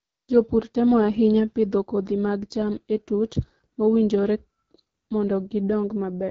Jopur temo ahinya pidho kodhi mag cham e tut mowinjore mondo gidong maber.